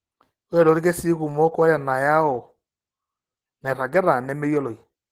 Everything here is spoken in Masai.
Ore toorkesii kumok, ore enayau nairagita nemeyioloi.